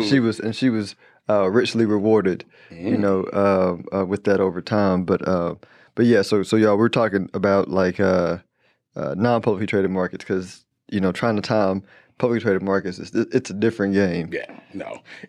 and she was, and she was uh, richly rewarded, mm-hmm. you mm. know, uh, uh, with that over time. But, uh, but yeah, so, so y'all, we're talking about like, uh, uh non-publicly traded markets because, you know, trying to time publicly traded markets, it's, it's a different game. Yeah, no.